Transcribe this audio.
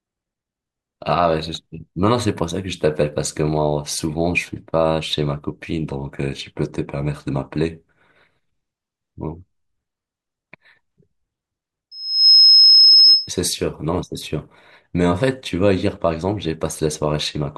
Ah ouais, je sais. Non, non, c'est pour ça que je t'appelle parce que moi, souvent, je suis pas chez ma copine, donc euh, tu peux te permettre de m'appeler. Bon. C'est sûr, non, c'est sûr. Mais en fait, tu vois, hier, par exemple, j'ai passé la soirée chez ma